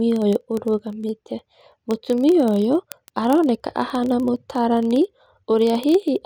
ũyũ ũrũgamĩte. Mũtumia ũcio ũyũ aroneka ahana mũtaarani ũrĩa hihi